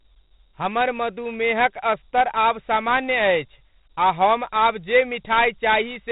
हमर मधुमेहक स्तर आब सामान्य अछि आ हम आब जे मिठाई चाही